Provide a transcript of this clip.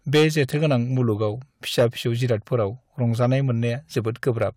बे जेथोगोनां मुलुगाव फिसा-फिसौ जिरादफोराव रंजानाय मोननाया जोबोद गोब्राब!